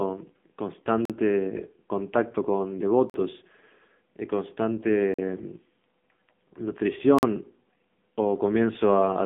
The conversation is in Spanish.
constante contacto con devotos y constante nutrición o comienzo a, a